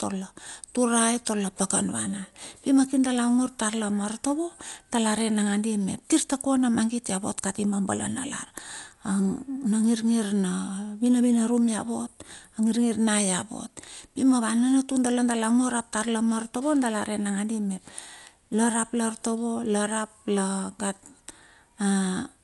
tar la turae tar la pakan vanan. Dala ongor tar la ma artovo. tar la re nakandi mep kirta kna magit ia vot kati ma bala na lar. Na ngir ngir na vinavinarum ia vot, angirngir na ia vot pi ma va nanatu dala, dala ongor rap tatar la ma artovo, dala ran nakandi mep, la rap la artovo, la rap la gat a